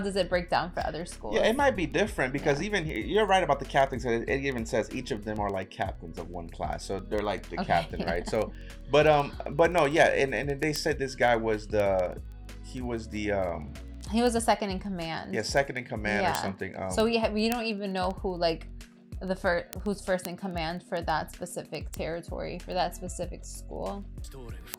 does it break down for other schools? Yeah, it might be different because yeah. even here, you're right about the captains. It, it even says each of them are like captains of one class, so they're like the okay. captain, right? So, but um, but no, yeah, and and they said this guy was the, he was the um. He was a second in command. Yeah, second in command yeah. or something. Um, so we ha- we don't even know who like the first who's first in command for that specific territory for that specific school